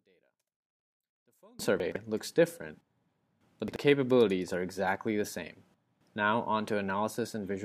data. The phone survey looks different, but the capabilities are exactly the same. Now on to analysis and